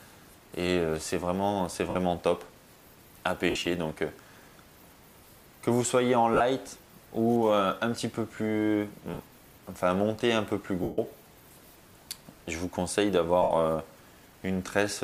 Et euh, c'est vraiment, vraiment top à pêcher. Donc euh, que vous soyez en light ou euh, un petit peu plus, hmm, enfin monté un peu plus gros, je vous conseille d'avoir une tresse